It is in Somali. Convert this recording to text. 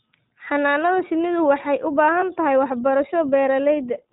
Xannaanada shinnidu waxay u baahan tahay waxbarasho beeralayda.